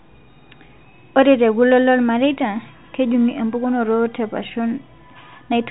Ore tekulo loormareita, kejung'uni empukunoto tepashon